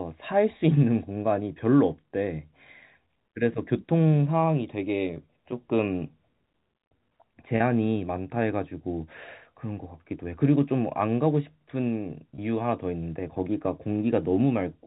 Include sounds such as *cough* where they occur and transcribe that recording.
살 수 있는 *laughs* 공간이 별로 없대. 그래서 교통 상황이 되게 조금 제한이 많다 해가지고 그런 것 같기도 해. 그리고 좀 안 가고 싶은 이유 하나 더 있는데 거기가 공기가 너무 맑고